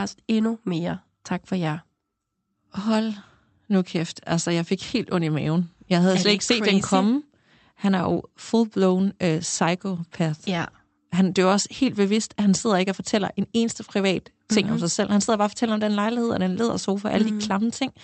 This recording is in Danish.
endnu mere. Tak for jer. Hold nu kæft. Altså, jeg fik helt ondt i maven. Jeg havde slet ikke set den komme. Han er jo full-blown uh, psychopath. Ja. Han, det er jo også helt bevidst, at han sidder ikke og fortæller en eneste privat ting mm-hmm. om mhm. sig selv. Han sidder bare og fortæller om den lejlighed, og den ledersofa, sofa, alle mm-hmm. de mhm. klamme ting